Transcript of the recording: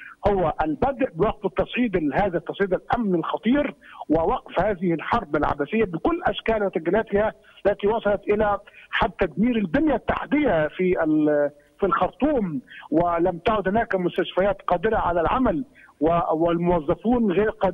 هو البدء بوقف التصعيد هذا التصعيد الامن الخطير ووقف هذه الحرب العبثيه بكل اشكالها وتجلياتها التي وصلت الى حد تدمير البنيه التحتيه في في الخرطوم ولم تعد هناك مستشفيات قادره على العمل والموظفون غير